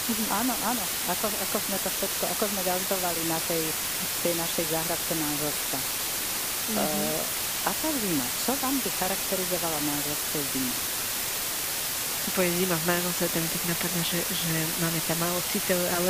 Áno, áno. Ako, ako sme to všetko, ako sme gazdovali na tej, v tej našej záhradke manželstva. Uh-huh. A tá zima, čo vám by charakterizovala v manželstve zima? Keď sa povie zima v manželstve, to mi tak napadá, že, že máme tam málo citov, ale,